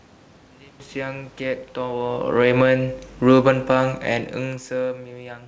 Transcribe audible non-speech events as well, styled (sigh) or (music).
Lim Siang Keat (unintelligible) Raymond Ruben Pang and Ng Ser (unintelligible)